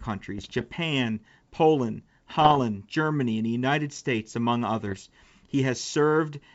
countries Japan, Poland, Holland, Germany, and the United States, among others. He has served